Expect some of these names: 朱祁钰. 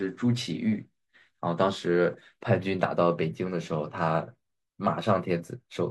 是朱祁钰。然后当时叛军打到北京的时候，他马上天子守